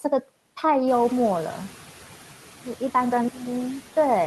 这个太幽默了。就是一般跟对